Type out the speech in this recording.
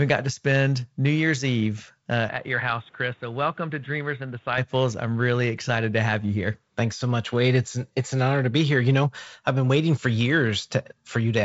got to spend New Year's Eve uh, at your house, Chris. So welcome to Dreamers and Disciples. I'm really excited to have you here. Thanks so much, Wade. It's an, it's an honor to be here. You know, I've been waiting for years to for you to